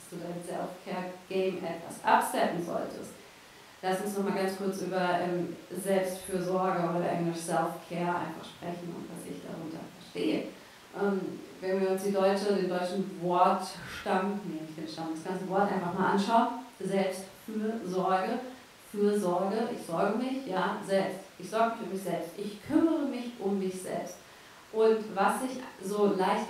dass du dein Self-Care-Game etwas absteppen solltest, lass uns noch mal ganz kurz über ähm, Selbstfürsorge oder Englisch Self-Care einfach sprechen und was ich darunter verstehe. Ähm, wenn wir uns die deutsche, den deutschen Wortstamm, nee, nicht den Stamm, das ganze Wort einfach mal anschauen, Selbstfürsorge Fürsorge, ich sorge mich, ja, selbst. Ich sorge mich um mich selbst. Ich kümmere mich um mich selbst. Und was sich so leicht